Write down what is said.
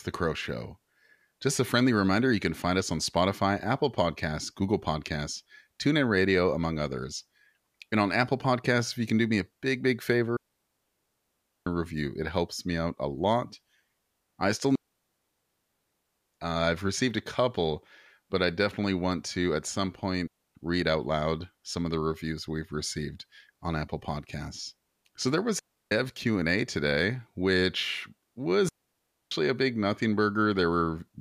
The Crow Show. Just a friendly reminder you can find us on Spotify, Apple Podcasts, Google Podcasts, TuneIn Radio, among others. And on Apple Podcasts, if you can do me a big, big favor, a review. It helps me out a lot. I still Uh, I've received a couple, but I definitely want to at some point read out loud some of the reviews we've received on Apple Podcasts. So there was dev Q&A today which was essentially a big nothing burger. They were